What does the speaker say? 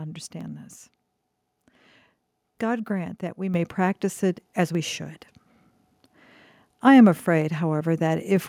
understand this. God grant that we may practice it as we should. I am afraid, however, that if